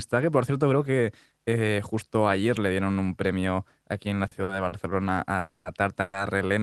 que por cierto creo que eh, justo ayer le dieron un premio aquí en la ciudad de Barcelona a Tarta Relena.